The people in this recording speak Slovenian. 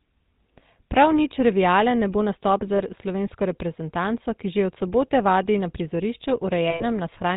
Prav nič revijalen ne bo nastop za slovensko reprezentanco, ki že od sobote vadi na prizorišču, urejenem na